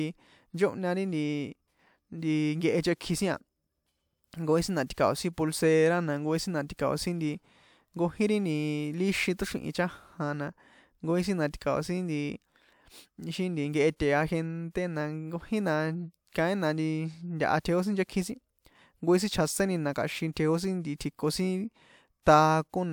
nchóhña ri nti nti nkehe nchekji sin a nkojin sin na tji̱kao sin pulsera na nkojin sin tji̱kaon sin nkojin ri líxin tóxrihi̱n chajan na nkojin sin na tji̱kaon sin ixi nkehe tea gente na nkojin na kaín na nti ntaha tjejó sin nchekji sin nkojin sin chjaseni na kja̱xin tjejó sin tji̱ko sin taco